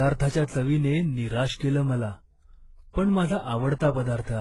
पदार्थाच्या चवीने निराश केलं मला पण माझा आवडता पदार्थ